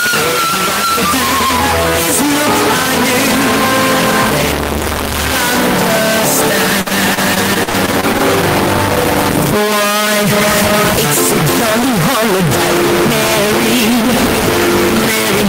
All you have to do is look anew then you'll understand why it's a jolly holiday with Mary. Mary